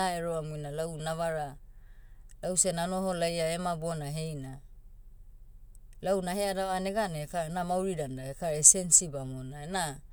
naeroamu ina lau navara, lause nanoho laia ema bona heina, lau naheadava neganai ekara na mauri dan da ekara esensi bamona ena.